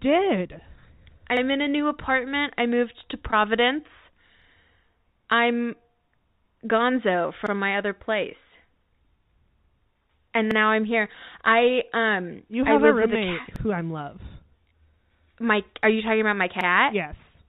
did. I'm in a new apartment. I moved to Providence. I'm Gonzo from my other place. And now I'm here. I um You have a roommate a who I'm love. My are you talking about my cat? Yes.